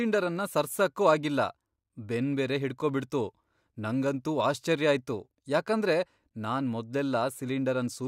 Cylinder ಅನ್ನ ಸರ್ಸಕ್ಕೂ ಆಗಿಲ್ಲ ಬೆನ್ ಬೇರೆ ಹಿಡ್ಕೋ ಬಿಡ್ತು. ನಂಗಂತೂ ಆಶ್ಚರ್ಯ ಆಯ್ತು ಯಾಕಂದ್ರೆ ನಾನ್ ಮೊದ್ಲೆಲ್ಲಾ ಸಿಲಿಂಡರ್ ಅನ್